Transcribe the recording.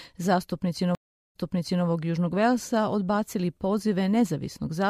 Zastupnici Novog Južnog Velsa odbacili pozive nezavisnog